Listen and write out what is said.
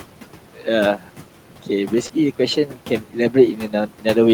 yeah K basically the question can elaborate in another way